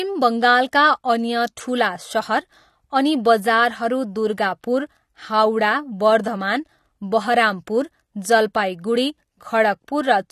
बङ्गालका अन्य ठुला सहर अनि बजारहरू दुर्गापुर, हावडा, बर्धमान, बहरामपुर, जलपाइगुडी, खडगपुर र